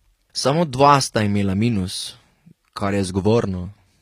Samo dva sta imela minus, kar je zgovorno.